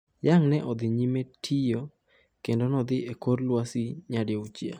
Young ne odhi nyime tiyo kendo nodhi e kor lwasi nyadi auchiel.